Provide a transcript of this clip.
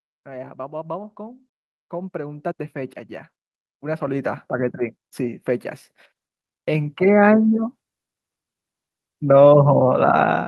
Vaya, vamos, vamos con, con preguntas de fechas ya. Una solita, para que te... Sí, fechas. ¿En qué año? No joda.